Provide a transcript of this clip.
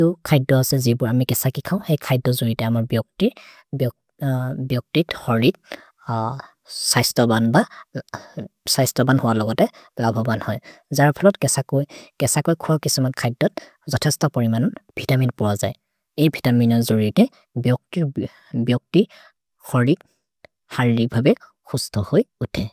खैतो असे जीहोम अमि केस कि खओ। ए खैतो जोरि ते अमर् बिअक्ति थोरि सैस्त बन् ब सैस्त बन् होअ लग ते अबबन् होइ। जर फलोत् केस कोइ खोअ किसुमन् खैतो जथे अस्त परिमनोन् वितमिन पोर जये। ए वितमिन जोरि ते बिअक्ति थोरि हर्लि भबे हुस्त होइ उते।